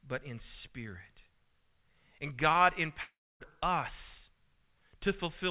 but in spirit. And God empowered us to fulfill